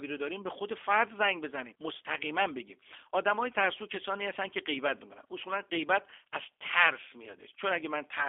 رو داریم به خود فرد زنگ بزنیم مستقیما بگیم آدمای ترسو کسانی هستن که غیبت میکنن اصولا غیبت از ترس میادش چون اگه من ترس